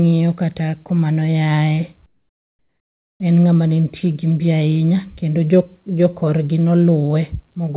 King'iyo kata kuma noyae, en ng'ama nentie gi mbi ahinya. Kendo jokorgi noluwe